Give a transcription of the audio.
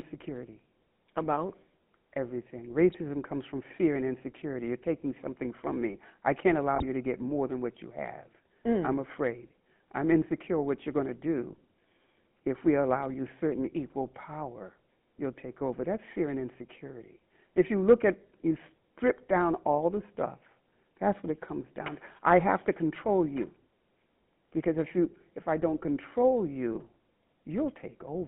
insecurity. About? Everything. Racism comes from fear and insecurity. You're taking something from me. I can't allow you to get more than what you have. Mm. I'm afraid. I'm insecure what you're going to do. If we allow you certain equal power, you'll take over. That's fear and insecurity. If you look at, you strip down all the stuff, that's what it comes down to. I have to control you. Because if, you, if I don't control you, you'll take over.